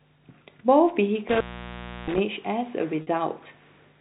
both vehicles damaged as a result